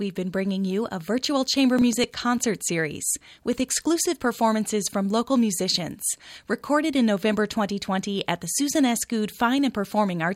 we've been bringing you a virtual chamber music concert series with exclusive performances from local musicians, recorded in November 2020 at the Susan S. Goode Fine and Performing Arts